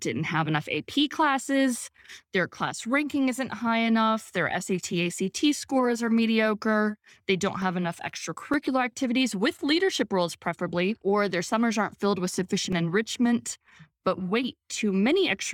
didn't have enough AP classes, their class ranking isn't high enough, their SAT ACT scores are mediocre, they don't have enough extracurricular activities with leadership roles, preferably, or their summers aren't filled with sufficient enrichment. But wait, too many